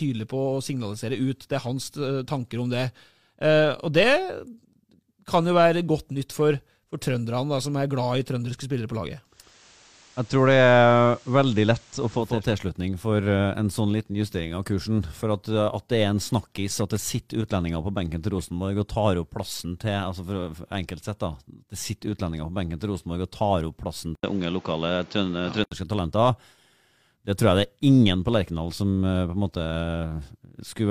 tydelig på å signalisere ut. Det er hans eh, tanker om det. Eh, og det kan jo være godt nytt for, for trønderne, som er glad i trønderske spillere på laget. Jeg tror det er veldig lett å få tilslutning for eh, en sånn liten justering av kursen. For at, eh, at det er en snakkis at det sitter utlendinger på benken til Rosenborg og tar opp plassen til altså for, enkelt sett da, det sitter utlendinger på benken til Rosenborg og tar opp plassen til unge, lokale trøn ja. trønderske talenter. Det tror jeg det er ingen på Lerkendal som eh, på en måte skulle